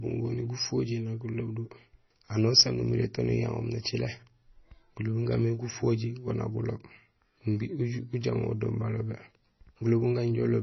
goni gufojiir na guloob do; anusaan umiré to niyaŋoom nucilé; gulobum gaamé gufojiir go nak guloob imbi uju ujamoor do balobé; gulobum ganjo uloob